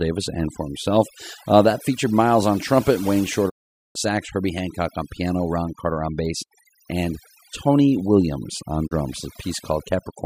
Davis and for himself. Uh, that featured Miles on trumpet, Wayne Shorter sax, Herbie Hancock on piano, Ron Carter on bass, and Tony Williams on drums, a piece called Capricorn